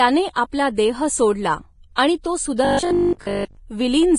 त्याने आपला देह सोडला आणि तो सुदर्शन चक्रात विलीन